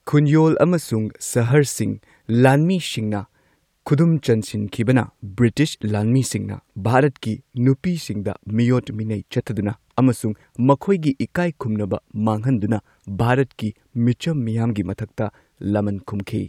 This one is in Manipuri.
ꯈꯨꯟꯌꯣꯜ ꯑꯃꯁꯨꯡ ꯁꯍꯔꯁꯤꯡ ꯂꯥꯟꯃꯤꯁꯤꯡꯅ ꯈꯨꯗꯨꯝ ꯆꯟꯁꯤꯟꯈꯤꯕꯅ ꯕ꯭ꯔꯤꯇꯤꯁ ꯂꯥꯟꯃꯤꯁꯤꯡꯅ ꯚꯥꯔꯠꯀꯤ ꯅꯨꯄꯤꯁꯤꯡꯗ ꯃꯤꯑꯣꯠ ꯃꯤꯅꯩ ꯆꯠꯊꯗꯨꯅ ꯑꯃꯁꯨꯡ ꯃꯈꯣꯏꯒꯤ ꯏꯀꯥꯏꯈꯨꯝꯅꯕ ꯃꯥꯡꯍꯟꯗꯨꯅ ꯚꯥꯔꯠꯀꯤ ꯃꯤꯆꯝ ꯃꯤꯌꯥꯝꯒꯤ ꯃꯊꯛꯇ ꯂꯃꯟ ꯈꯨꯝꯈꯤ꯫